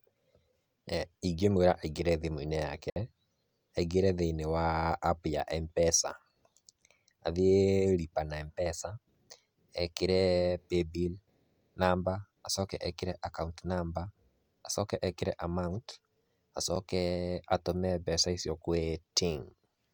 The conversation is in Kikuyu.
Ingĩmwĩra aingĩre thĩ-inĩ wa thimũ yake, aingĩre thĩ-inĩ wa app ya M-Pesa, athiĩ lipa na M-Pesa, ekĩre paybill number, acoke ekĩre account number acoke ekĩre amount acoke atũme mbeca icio kwĩ ting.